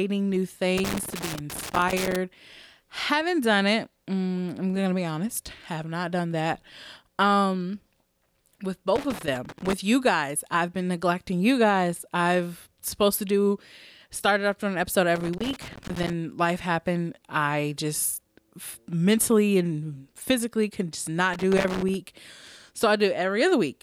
new things to be inspired. Haven't done it. Mm, I'm gonna be honest. Have not done that. Um, with both of them, with you guys. I've been neglecting you guys. I've supposed to do started up doing an episode every week, but then life happened. I just f- mentally and physically can just not do every week. So I do every other week.